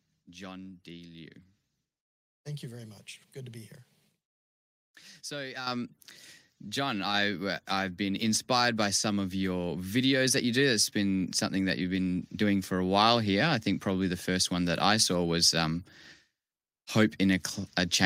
John D. Liu. Thank you very much. Good to be here. So, um, John, I, I've been inspired by some of your videos that you do. It's been something that you've been doing for a while here. I think probably the first one that I saw was um, Hope in a, cl- a